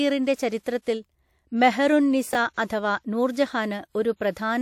ചരിത്രത്തിൽ മെഹ്ർ ഉൻ -നിസ അഥവാ നൂർജഹാന് ഒരു പ്രധാന